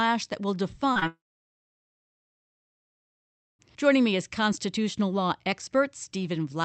that will define Joining me is constitutional law expert Stephen